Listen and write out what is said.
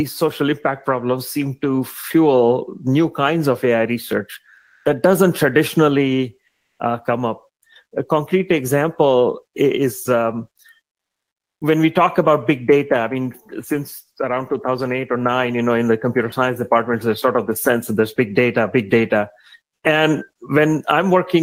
these social impact problems seem to fuel new kinds of AI research that doesn't traditionally uh, come up. A concrete example is um, when we talk about big data, I mean, since around 2008 or 9, you know, in the computer science departments, there's sort of the sense that there's big data, big data. And when I'm working